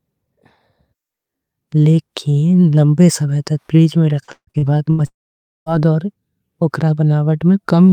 लेकिन। मछली के जादा समय तक रखले। त ओकरा स्वाद म कमी